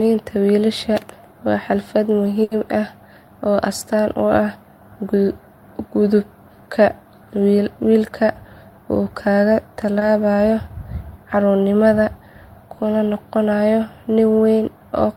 gudniinka wiilasha waa xaflad muhiim ah oo astaan u ah gudubka wiilka uu kaga tallaabayo carruurnimada kuna noqonayo nin weyn oo